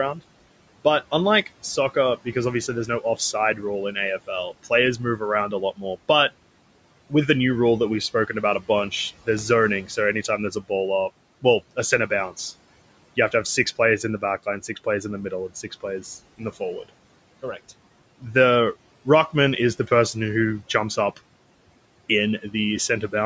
ground. But unlike soccer, because obviously there's no offside rule in AFL, players move around a lot more. But with the new rule that we've spoken about a bunch, there's zoning. So anytime there's a ball up, well, a center bounce, you have to have six players in the back line, six players in the middle, and six players in the forward. Correct. The ruckman is the person who jumps up in the center